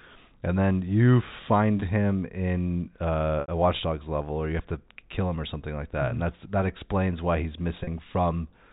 and then you find him in uh, a Watch Dogs level, or you have to kill him or something like that, and mm-hmm. that's that explains why he's missing from